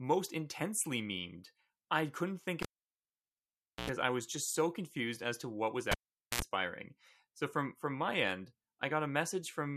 most intensely memed. I couldn't think because I was just so confused as to what was transpiring. So from from my end, I got a message from